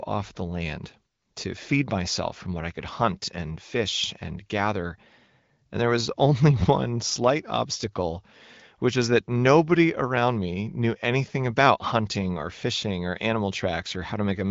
off the land, to feed myself from what I could hunt and fish and gather and there was only one slight obstacle, which was that nobody around me knew anything about hunting or fishing or animal tracks or how to make a